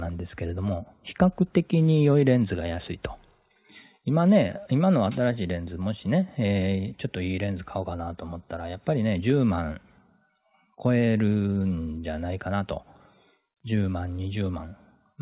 なんですけれども、比較的に良いレンズが安いと。今ね、今の新しいレンズ、もしね、えー、ちょっといいレンズ買おうかなと思ったら、やっぱりね、10万超えるんじゃないかなと。10万、20万、